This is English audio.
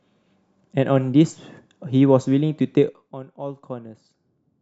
and on this he was willing to take on all corners